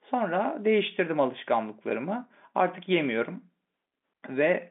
Sonra değiştirdim alışkanlıklarımı. Artık yemiyorum ve